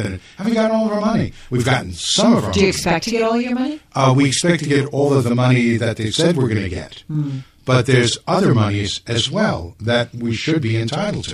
in it haven't gotten all of our money. We've gotten some of our Do money. Do you expect to get all of your money? Uh, we expect to get all of the money that they said we're going to get. Hmm but there's other monies as well that we should be entitled to.